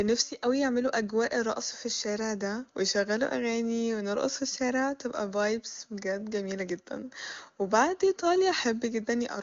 اوي يعملوا اجواء الرقص ف الشارع ده ويشغلو اغاني ونرقص ف الشارع وتبقى فايبس بجد جميلة جدا ، وبعد ايطاليا احب جدا اني